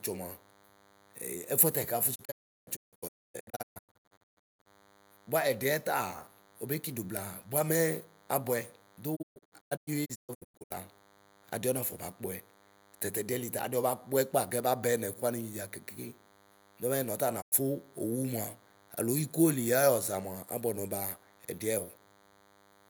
mua ɛfuɛ tɛkafusu kɛɣa ɛvʋtsɔ vʋtsɔ ebe ɛbaɣa. Bua ɛdiɛ taa, obekidu blaa buamɛ abuɛ duu adioʒi ɛvʋ kola. adi ɔnafɔ bakpɛ. tatɛ diɛli ta adiɔ bakpɛ kpa kɛbabɛ nɛkuani dʒa kekeke. Namɛ nɔta nafu owu muaa alo ikoli aɔɔʒa muaa abʋɛnɔ ba ɛdiɛ o